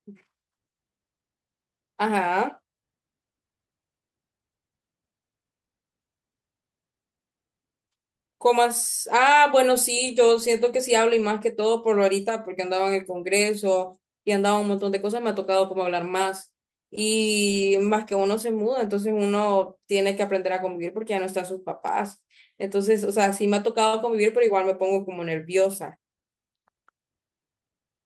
ajá. ¿Cómo as- Ah, bueno, sí, yo siento que sí hablo y más que todo por lo ahorita, porque andaba en el Congreso y andaba un montón de cosas, me ha tocado como hablar más. Y más que uno se muda, entonces uno tiene que aprender a convivir porque ya no están sus papás. Entonces, o sea, sí me ha tocado convivir, pero igual me pongo como nerviosa.